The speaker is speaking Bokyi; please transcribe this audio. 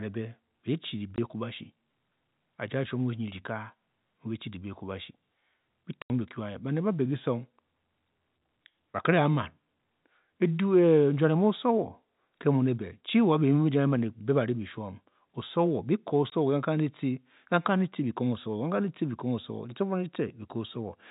be, be-clu dyíbě ekwubashi, ajie aa-shuum onyiraka. Mu byi-chi dyi be ekwubashi, byitong byi kyu anyi. Bánèd ba-be disong, bakírè aa-maan njuare mu osowo ke mu nè bě, chi wa be mu jang e-be ba-re byi shuom, osowo, byi o-o osowo kankang ditce, kankang ditce bi ko-o osowo, kankang ditce byikoo osowo, ditcifiring ditce di tce bi ko osowo